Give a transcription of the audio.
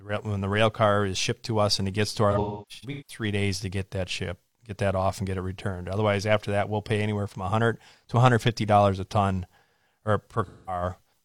when the rail car is shipped to us and it gets to our location, we got three days to get that ship, get that off, and get it returned. Otherwise, after that, we'll pay anywhere from 100 to 150 dollars a ton or per car